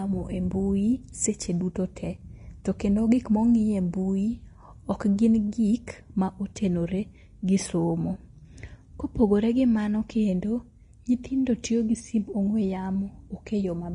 yamo e mbui seche duto te. To kendo gikmong'iyo e mbui okgin gik ma otenore gi somo. Kopogore gi mano kendo, nyithindo tiyo gi simb ong'we yamo ok e yo